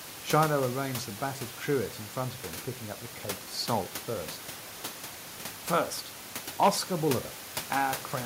Shiloh arranged the battered cruet in front of him, picking up the caked salt first. First, Oscar Bolivar, our